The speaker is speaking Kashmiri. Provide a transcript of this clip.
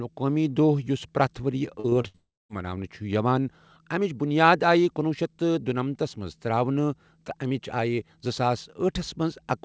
الاقوٲمی دۄہ یُس پرٛتھ ؤرۍ یہٕ ٲٹھ مناونہٕ چھُ یِوان اَمچ بُنیاد آیہ کُنوُہ شیٚتھ تہٕ دُنمتس منٛز ترٛاونہٕ تہ یہ امچ آیہ زٕ ساس ٲٹھس منٛز